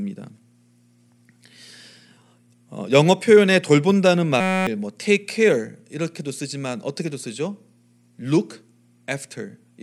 겁니다. 어, 영어 표현에 돌본다는 말을 뭐 take care 이렇게도 쓰지만 어떻게도 쓰죠? look after